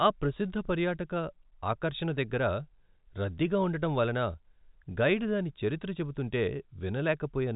ఆ ప్రసిద్ధ పర్యాటక ఆకర్షణ దగ్గర రద్దీగా ఉండటం వలన గైడ్ దాని చరిత్ర చెబుతుంటే వినలేకపోయానని